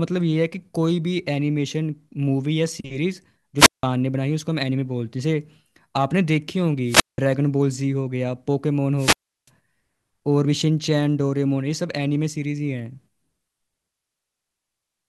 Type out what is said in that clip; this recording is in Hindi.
मतलब ये है कि कोई भी एनिमेशन मूवी या सीरीज जापान ने बनाई है उसको हम एनिमे बोलते हैं जैसे आपने देखी होंगी ड्रैगन बॉल जी हो गया पोकेमोन और भी शिनचैन डोरेमोन ये सब एनिमे सीरीज ही हैं